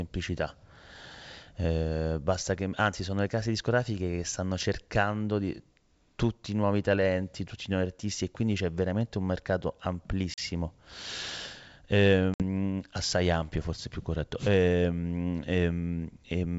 semplicità. Eh, basta che, anzi, sono le case discografiche che stanno cercando di, tutti i nuovi talenti, tutti i nuovi artisti e quindi c'è veramente un mercato amplissimo ehm, assai ampio, forse più corretto. Ehm, ehm, ehm